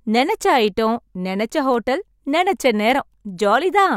நெனச்ச அயிட்டம், நெனச்ச ஹோட்டல், நெனச்ச நேரம் ஜாலி தான்!